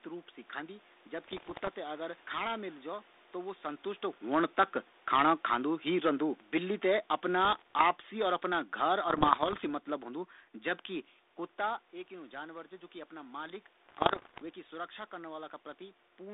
रूप मा खांदी। जबकि कुत्ता थें अगर खाणा मिल जौ त वू संतुष्ट होंण तक खाणु खाणु ही रंदु। बिल्ली थें अपणा आप से, घर और माहौल से मतलब होंदु। जबकि कुत्ता एक इनु जानवर च जू अफणा मालिक या देखभाल या सुरक्षा करना वाला का प्रति